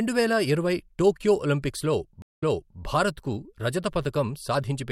రెండువేల ఇరవై Tokyo Olympics లో భారత్కు రజత పతకం సాధించి